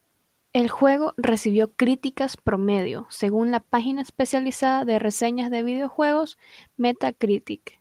El juego recibió críticas "promedio" según la página especializada de reseñas de videojuegos Metacritic.